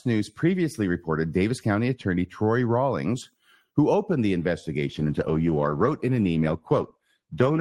News previously reported, Davis County Attorney Troy Rawlings, who opened the investigation into OUR, wrote in an email, quote, donors